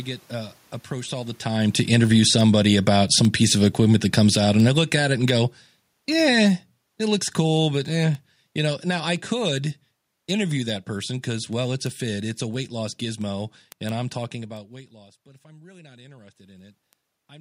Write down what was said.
get uh, approached all the time to interview somebody about some piece of equipment that comes out, and I look at it and go, yeah, it looks cool, but yeah, You know, now I could interview that person because, well, it's a fit, it's a weight loss gizmo, and I'm talking about weight loss. But if I'm really not interested in it, I'm